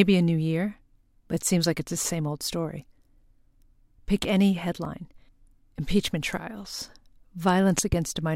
be a new year, but it seems like it's the same old story. Pick any headline impeachment trials, violence against a